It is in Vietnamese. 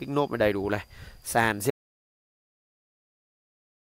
kính nốt này đầy đủ này sàn riêng